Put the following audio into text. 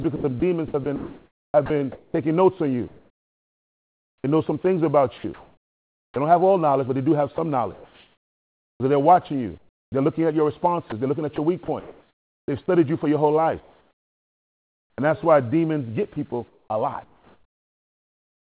because the demons have been have been taking notes on you. They know some things about you. They don't have all knowledge, but they do have some knowledge because they're watching you. They're looking at your responses, they're looking at your weak points. They've studied you for your whole life. And that's why demons get people a lot.